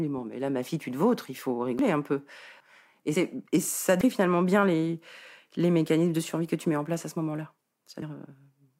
lui dire « mais là, ma fille, tu te vôtre, il faut rigoler un peu. Et, ça décrit finalement bien les, mécanismes de survie que tu mets en place à ce moment-là. C'est-à-dire, euh,